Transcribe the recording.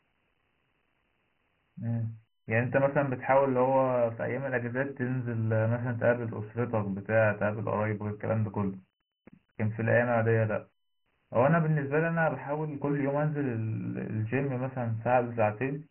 امم يعني انت مثلا بتحاول اللي هو في ايام الاجازات تنزل آه، مثلا تقابل اسرتك بتاع تقابل قرايبك الكلام ده كله لكن في الايام العادية لا هو انا بالنسبة لي انا بحاول كل يوم انزل ال- الجيم مثلا ساعة لساعتين